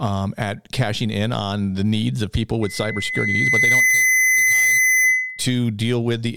um, at cashing in on the needs of people with cybersecurity needs, but they don't take the time to deal with the